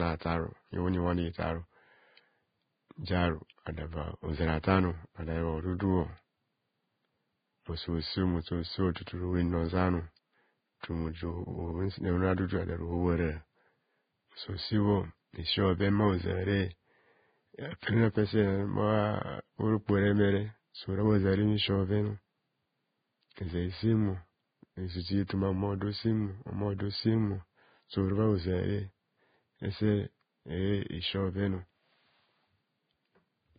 taro ihuhun obhonitaro nziaru ada va ozar atano ada re hodudu mmo so sebho mmosesebho tutu robhen rozano tutu robhen sene rodudu ada rohobhara mmoso sebho sesi bhoven bha ozare afenana fese nanree for a okpo ere humo ereb sora bhahozare ehumo esi bhoven eze esemmo ezizia efoma ohumodo osemo ohumo do osemo sora bha hozare ezen mme esi bhoveno